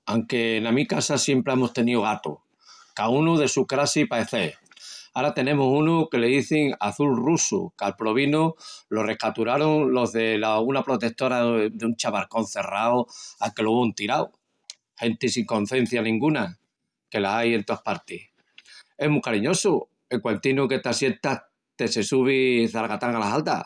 anque ena mi casa siempri amus teníu gatus, caúnu de su crassi i paecel. ara tenemus unu que le dizin azul russu, qu’al probinu lo rescaturarun los duna protetora dun chabarcón cerrau al que lo uvun tirau, genti sin concencia nenguna, que las ai en toas partis, es mu cariñosu, en cuatinu que t’assientas te se subi çaracatán alas haldas.